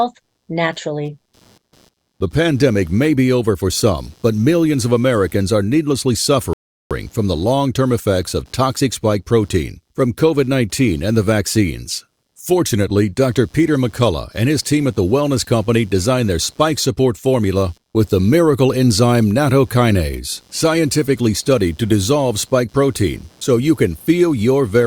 naturally. The pandemic may be over for some, but millions of Americans are needlessly suffering from the long term effects of toxic spike protein from COVID 19 and the vaccines. Fortunately, Dr. Peter McCullough and his team at the Wellness Company designed their spike support formula with the miracle enzyme nattokinase, scientifically studied to dissolve spike protein so you can feel your very